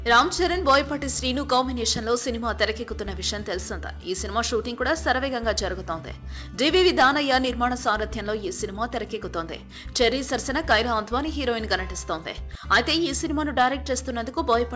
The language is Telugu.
రామ్ చరణ్ బోయపాటి శ్రీను కాంబినేషన్ లో సినిమా తెరకెక్కుతున్న విషయం తెలిసిందా ఈ సినిమా షూటింగ్ కూడా శరవేగంగా జరుగుతోంది డివివి దానయ్య నిర్మాణ సారథ్యంలో ఈ సినిమా తెరకెక్కుతోంది చెర్రీ సరసన కైరా అద్వానీ హీరోయిన్ గా నటిస్తోంది అయితే ఈ సినిమాను డైరెక్ట్ చేస్తున్నందుకు బోయపాటి